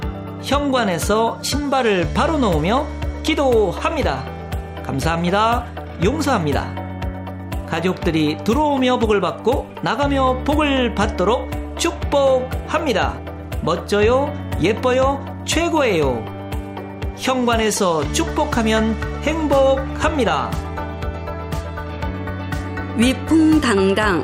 현관에서 신발을 바로 놓으며 기도합니다. 감사합니다. 용서합니다. 가족들이 들어오며 복을 받고 나가며 복을 받도록 축복합니다. 멋져요, 예뻐요, 최고예요. 현관에서 축복하면 행복합니다. 위풍당당